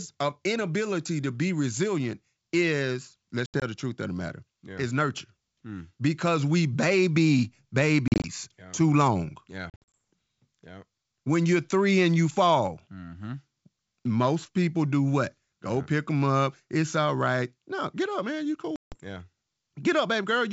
uh, inability to be resilient is let's tell the truth of the matter yeah. is nurture hmm. because we baby babies too long. Yeah, yeah. When you're three and you fall. Hmm most people do what? Go yeah. pick them up. It's all right. No, get up, man. You cool. Yeah. Get up, baby girl.